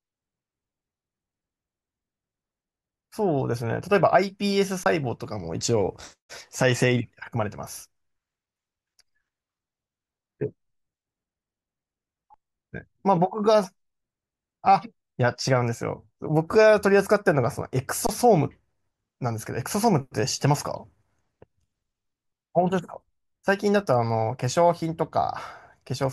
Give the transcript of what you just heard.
そうですね。例えば iPS 細胞とかも一応再生医療に含まれてます。でまあ僕が、あ、いや違うんですよ。僕が取り扱ってるのがそのエクソソームなんですけど、エクソソームって知ってますか本当ですか最近だとあの化粧品とか化粧